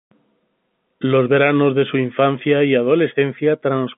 Los veranos de su infancia y adolescencia